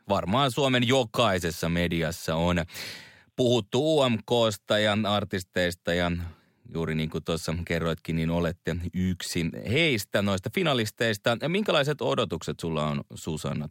varmaan Suomen jokaisessa mediassa on puhuttu UMKsta ja artisteista ja juuri niin kuin tuossa kerroitkin, niin olette yksi heistä noista finalisteista. Ja minkälaiset odotukset sulla on Susanna